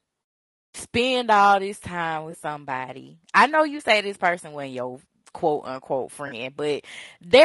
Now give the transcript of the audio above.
spend all this time with somebody, I know you say this person was your quote unquote friend, but there